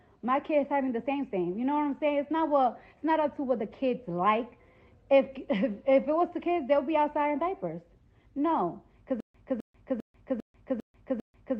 my kids having the same thing. You know what I'm saying? It's not what it's not up to what the kids like. If if, if it was the kids, they'll be outside in diapers. No, because